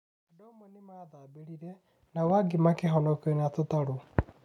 Andũ amwe nĩ maathambĩire, nao arĩa angĩ makĩhonokio na tũtarũ.